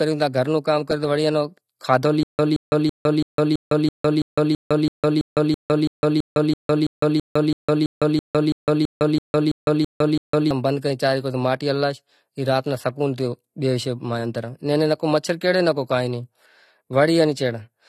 کریو پسے ویس دھارانڑ کریو تو راونڑ لنکا میں لئے گیو مطلب اینا چھیڑے جناور ہتو